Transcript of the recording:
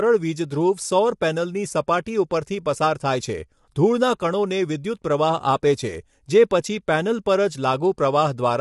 સરળ વીજધ્રુવ સૌર પૅનલની સપાટી ઉપરથી પસાર થાય છે, ધૂળના કણોને વિદ્યુત પ્રવાહ આપે છે, જે પછી પૅનલ પર જ લાગુ પ્રવાહ દ્વારા